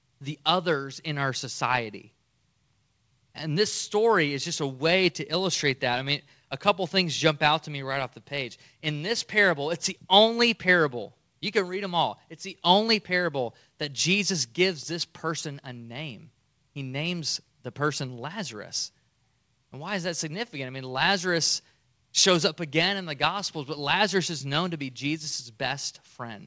the others in our society. And this story is just a way to illustrate that. I mean, a couple things jump out to me right off the page. In this parable, it's the only parable, you can read them all. It's the only parable that Jesus gives this person a name. He names the person Lazarus. And why is that significant? I mean, Lazarus shows up again in the Gospels, but Lazarus is known to be Jesus' best friend.